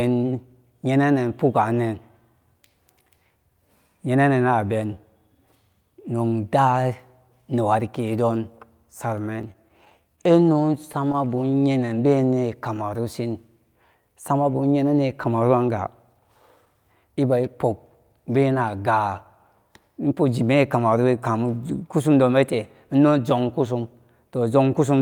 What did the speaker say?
aben yenenen póóganen yenene naben nogda newari kedon sarumen ino samabu yenen benen kamaro shin sama bu iyenene kamaruranga iba ibag benan aga ijime kusumdonete ino junkusum toh junkusumdananni